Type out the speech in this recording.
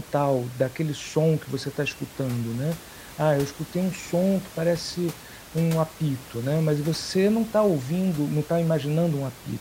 mental daquele som que você está escutando, né? Ah, eu escutei um som que parece um apito, né? Mas você não está ouvindo, não está imaginando um apito.